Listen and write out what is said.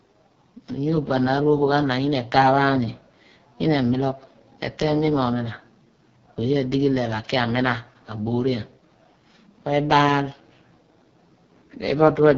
oyhogba na aru ophoghana yina ebelle ekaphaani yena emilogh eteeny memo mina na dighlep akii amina amoorian kui ebaal ephodi pha di